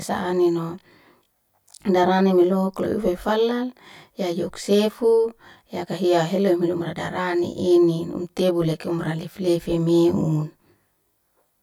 esa anino, darani melohuk loy hufa fala ya yok sefu yaka hia heloy um radarani inin im tebu leke umra lef- lefi meun.